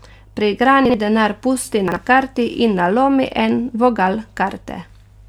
Priigrani denar pusti na karti in nalomi en vogal karte.